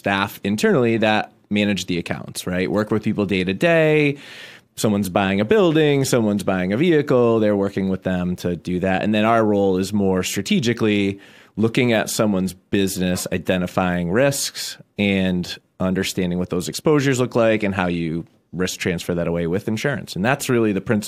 staff internally that manage the accounts, right? Work with people day to day someone's buying a building, someone's buying a vehicle, they're working with them to do that. And then our role is more strategically looking at someone's business, identifying risks, and understanding what those exposures look like and how you risk transfer that away with insurance. And that's really the principle